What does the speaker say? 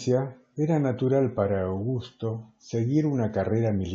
era natural para Augusto seguir una carrera